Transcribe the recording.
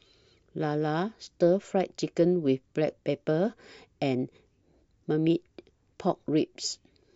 Lala Stir Fried Chicken with Black Pepper and Marmite Pork Ribs